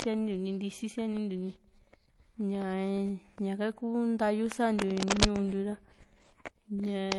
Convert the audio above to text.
siani ntiuni, ni ntisi siani ntiuni ña ña´ka kuu ntayu santiu ñuu ntiu ra ñaa